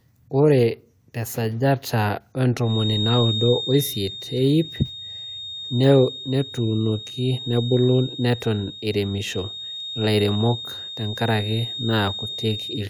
Ore esajata e ntomoni naudo o isiet te iip, netuunoki nebulu neton eiremisho lairemok tenkaraki naa kutik